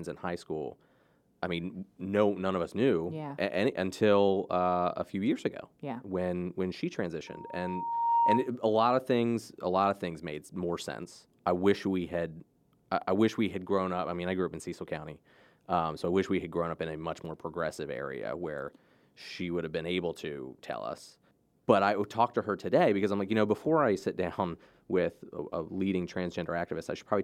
in high school I mean, no, none of us knew yeah. any, until uh, a few years ago. Yeah. When when she transitioned, and and it, a lot of things, a lot of things made more sense. I wish we had, I, I wish we had grown up. I mean, I grew up in Cecil County, um, so I wish we had grown up in a much more progressive area where she would have been able to tell us. But I talked to her today because I'm like, you know, before I sit down with a, a, leading transgender activist, I should probably